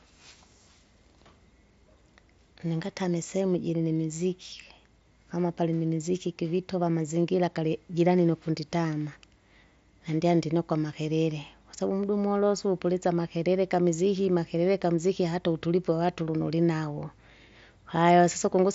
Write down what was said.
une ngatame isemu jilinimiziki, kama palinimiziki givitova amazingira gali jiranai nukunditama, nandyandi ndinokwa amakelele. Kwasabu umuda umolosu upuliza amakelele gamiziki makelela gamiziki hata utulipwa waturu nulinawo, haya wasusu ukungusi